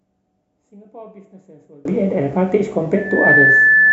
Singapore businesses will be at an advantage compared to others